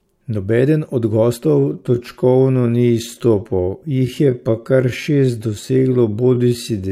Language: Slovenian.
Nobeden od gostov točkovno ni izstopal, jih je pa kar šest doseglo bodisi